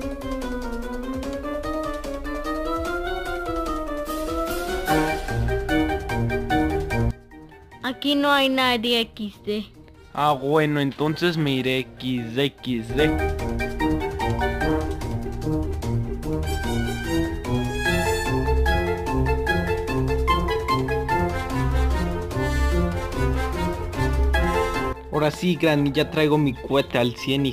Aquí no hay nadie XD. Ah, bueno, entonces me iré XXD. Ahora sí, Gran, ya traigo mi cohete al 100,